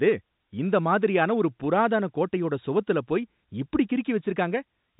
இது! இந்த மாதிரியான ஒரு புராதான கோட்டையோட சுவத்துல போய் இப்படி கிறுக்கி வச்சுருக்காங்க,